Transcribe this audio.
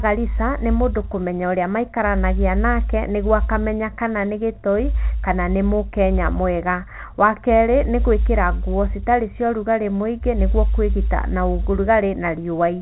Garissa nĩmũndũ kũmenya ũrĩa maikaranagia nake nĩguo akamenya kana nĩ gĩtoi kana nĩ mũkenya mwega wa kerĩ nĩ gwĩkĩra nguo citarĩ cia ũrugarĩ mũingĩ nĩguo kwĩgita na ũrugarĩ na riũa